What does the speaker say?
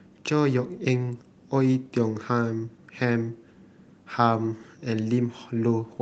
Chor Yeok Eng Oei Tiong Ham Ham and Lim Loh